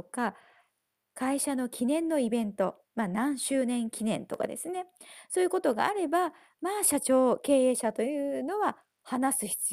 か会社の記念のイベント、まあ、何周年記念とかですねそういうことがあればまあ社長経営者というのは話す必